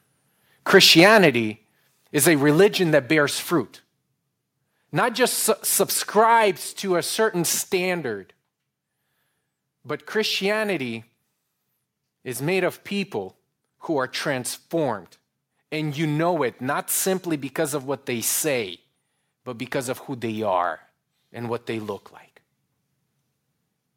Christianity is a religion that bears fruit not just su- subscribes to a certain standard, but Christianity is made of people who are transformed. And you know it not simply because of what they say, but because of who they are and what they look like.